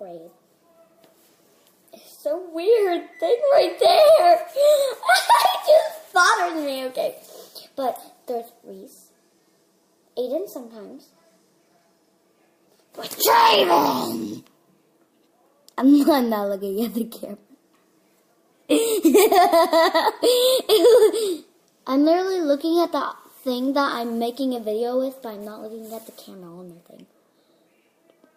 grade, so weird thing right there. it just bothers me. Okay. But there's Reese. Aiden sometimes. But Draven! I'm not, not looking at the camera. I'm literally looking at the thing that I'm making a video with, but I'm not looking at the camera on the thing.